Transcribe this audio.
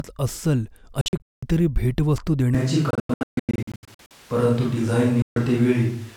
अस्सल अशी काहीतरी भेटवस्तू देण्याची कल्पना केली. परंतु डिझाईन निवडतेवेळी